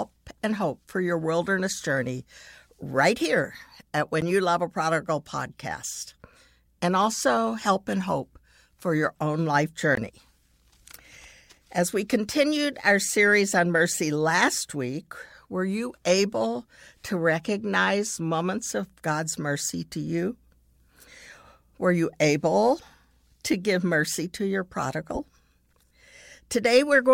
and hope for your wilderness journey right here at When You Love a Prodigal podcast, and also help and hope for your own life journey. As we continued our series on mercy last week, were you able to recognize moments of God's mercy to you? Were you able to give mercy to your prodigal? Today we're going